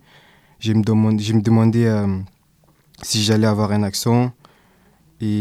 Je me, demande, je me demandais euh, si j'allais avoir un accent